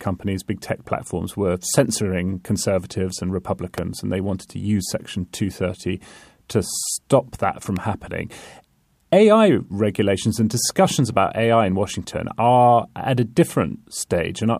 companies, big tech platforms were censoring conservatives and Republicans, and they wanted to use Section 230 to stop that from happening. AI regulations and discussions about AI in Washington are at a different stage, and our,